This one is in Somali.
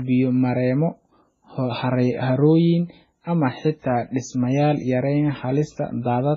biya